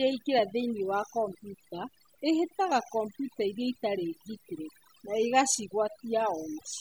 yaingĩra thĩinĩ wa kompiuta, ĩhĩtaga kompiuta iria itarĩ ngitĩrĩ na ĩgacigwatia ũna